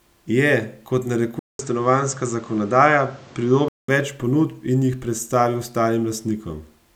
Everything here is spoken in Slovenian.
Je, kot narekuje stanovanjska zakonodaja, pridobil več ponudb in jih predstavil ostalim lastnikom?